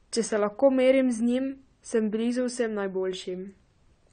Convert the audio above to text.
Če se lahko merim z njim, sem blizu vsem najboljšim.